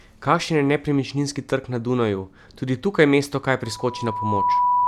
Kakšen je nepremičninski trg na Dunaju, tudi tukaj mesto kaj priskoči na pomoč?